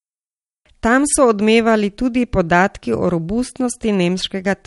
Tam so odmevali tudi podatki o robustnosti nemškega